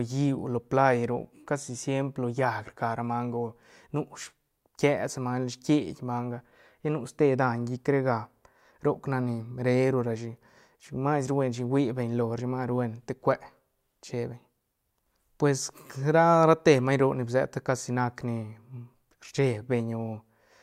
lliú lo plaí roc casi siempr lo llaäc rca ra manga o nu spiets manga quiet manga lla nu ste daiñ llic re rega roc nac ni re ru ra shi chic mais ru bueñ chin rui beñ lo rashi mas ru burn te cue che beñ pues ra- ra te maiñ roc ni bisite casi nac ni rcheeb beñ o